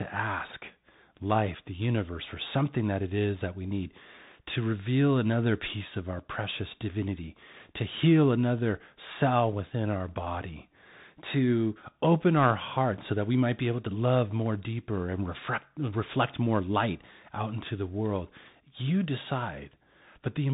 to ask life, the universe, for something that it is that we need, to reveal another piece of our precious divinity, to heal another cell within our body, to open our hearts so that we might be able to love more deeper and reflect, reflect more light out into the world. You decide. But the